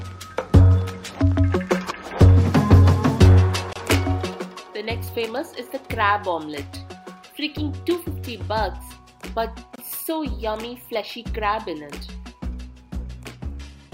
next famous is the crab omelette. Freaking 250 bucks, but so yummy fleshy crab in it.